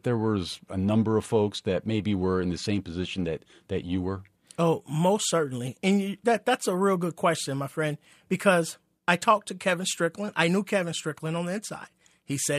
there was a number of folks that maybe were in the same position that that you were? Oh, most certainly. And you, that that's a real good question, my friend, because I talked to Kevin Strickland. I knew Kevin Strickland on the inside. He said